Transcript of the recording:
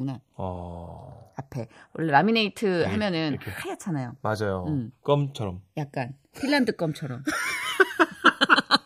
어... 앞에 원래 라미네이트 네, 하면은 이렇게. 하얗잖아요. 맞아요. 음. 껌처럼. 약간 핀란드 껌처럼.